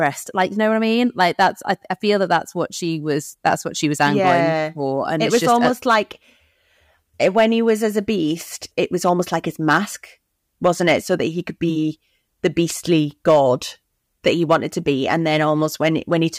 breast? Like, you know what I mean? Like that's, I, I feel that that's what she was, that's what she was angling yeah. for. And it was almost a- like eh, when he was as a beast, it was almost like his mask, wasn't it? So that he could be mm. the beastly god that he wanted to be. And then almost when, when he